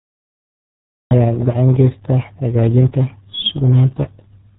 ayaa gacan ka geysta hagaajinta sugnaanta